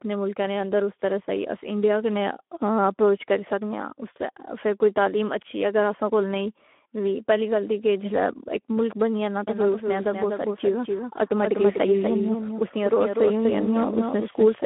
اپنے ملکاں نے اندراس طرح صحیح اس انڈیا کنیا اپروچ کری سکنیاں، فر کوئی تعلیم اچھی اگر اساں کول وی، پہلی گل دی کہ جیڑا ایک ملک بنی ینا تہ فر اس نے اندر بہت ساری چیزاں آٹومیٹکلی صحیح ہونی ینیاں، اس نیاں روڈ صحیح ہونی ینیاں، اس نے سکول